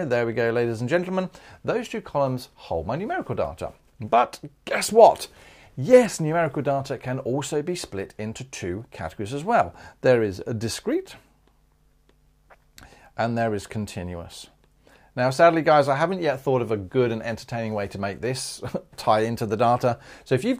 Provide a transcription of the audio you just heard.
there we go, ladies and gentlemen, those two columns hold my numerical data. But guess what? Yes, numerical data can also be split into two categories as well. There is discrete and there is continuous. Now, sadly, guys, I haven't yet thought of a good and entertaining way to make this tie into the data. So if you've